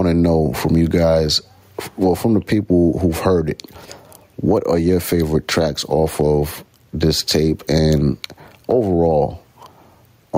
to know from you guys, well, from the people who've heard it, what are your favorite tracks off of this tape? And overall,